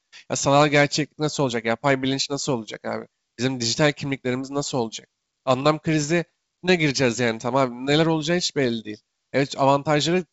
Ya sanal gerçeklik nasıl olacak? Yapay bilinç nasıl olacak abi? Bizim dijital kimliklerimiz nasıl olacak? Anlam krizine gireceğiz yani tamam. Neler olacağı hiç belli değil. Evet avantajları